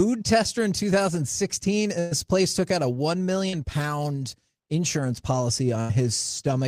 tester in 2016, and this place took out a one million pound insurance policy on his stomach